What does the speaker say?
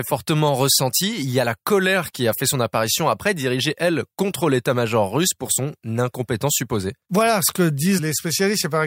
fortement ressenti, il y a la colère qui a fait son apparition après, dirigée, elle, contre l'état-major russe pour son incompétence supposée. Voilà ce que disent les spécialistes. Il y a par